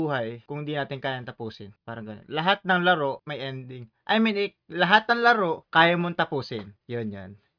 buhay kung hindi natin kayang tapusin. Parang ganun. Lahat ng laro may ending. I mean, eh, lahat ng laro kaya mong tapusin. Yun yan.